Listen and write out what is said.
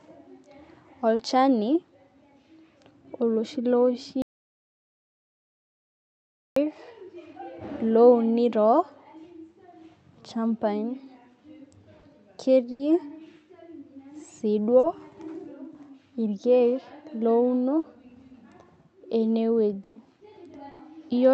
olchani oloshi looshi louni too ilchambai. Keeti sii duo irkeek louno eneweji.